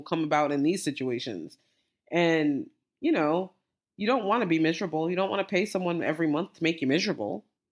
come about in these situations. And you know, you don't want to be miserable. You don't want to pay someone every month to make you miserable.